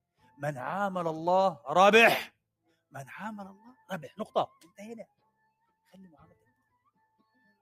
من عامل الله ربح من عامل الله ربح نقطة انتهينا خلي معاملتك